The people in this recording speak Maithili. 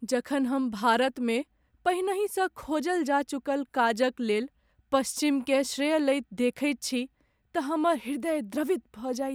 जखन हम भारतमे पहिनहिसँ खोजल जा चुकल काजक लेल पश्चिमकेँ श्रेय लैत देखैत छी तऽ हमर हृदय द्रवित भऽ जाइत